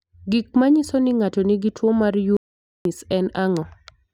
Gik manyiso ni ng'ato nigi tuwo mar Urocanase en ang'o?